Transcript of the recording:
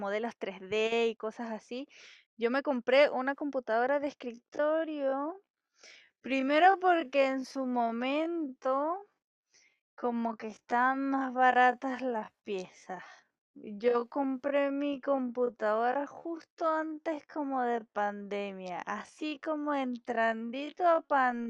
modelos tres d y cosas así, yo me compré una computadora de escritorio, primero porque en su momento como que estaban más baratas las piezas. Yo compré mi computadora justo antes como de pandemia, así como entrandito a